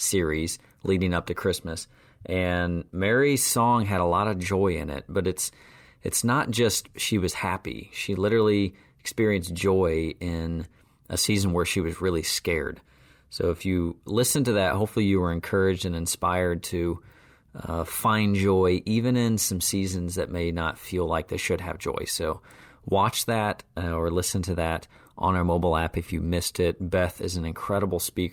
series leading up to Christmas. And Mary's song had a lot of joy in it, but it's it's not just she was happy. She literally experienced joy in a season where she was really scared. So if you listen to that, hopefully you were encouraged and inspired to uh, find joy even in some seasons that may not feel like they should have joy. So watch that uh, or listen to that on our mobile app if you missed it. Beth is an incredible